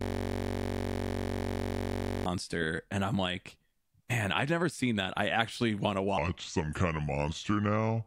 monster. And I'm like, man, I've never seen that. I actually want to watch some kind of monster now.